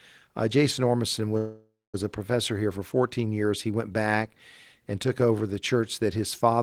uh, Jason Ormiston was a professor here for 14 years. He went back and took over the church that his father,